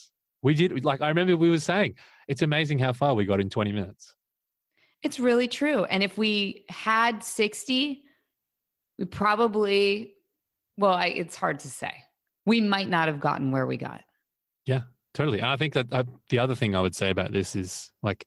We did, like, I remember we were saying, it's amazing how far we got in 20 minutes. It's really true. And if we had 60, we probably, well, I, it's hard to say we might not have gotten where we got. Yeah, totally. And I think that I, uh, the other thing I would say about this is like,